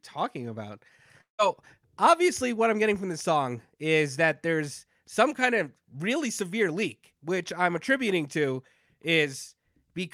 talking about? So, Obviously, what I'm getting from this song is that there's some kind of really severe leak, which I'm attributing to is